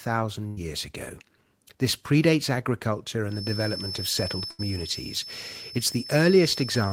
years ago. This predates agriculture and the development of settled communities. It's the earliest example of